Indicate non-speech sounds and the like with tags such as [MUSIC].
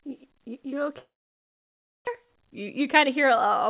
[LAUGHS] you okay You you kind of hear a, a,